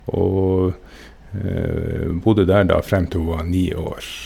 Og bodde der, da, frem til hun var ni år.